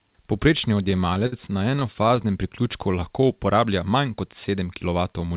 Povprečni odjemalec na enofaznem priključku lahko uporablja manj kot sedem kilovatov